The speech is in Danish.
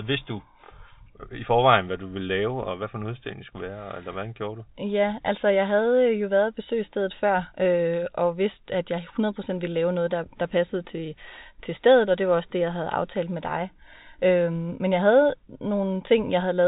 vidste du i forvejen, hvad du ville lave, og hvad for en udstilling skulle være, eller hvordan gjorde du? Ja, altså jeg havde øh, jo været besøgsstedet før, øh, og vidste, at jeg 100% ville lave noget, der, der passede til, til stedet, og det var også det, jeg havde aftalt med dig. Øh, men jeg havde nogle ting, jeg havde